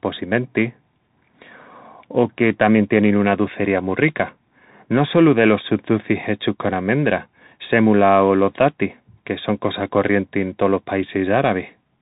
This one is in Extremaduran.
possimenti. O que tamién tienin una ducería mu rica, no solu delos sus ducis hechus con amendra,, sémula o los datis, que son cosa corrienti en tolos paísis arabis.